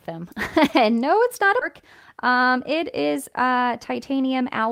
them. and no, it's not a spork. Um, it is a titanium